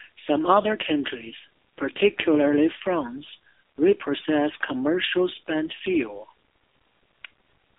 Some other countries, particularly France, reprocess commercial spent fuel.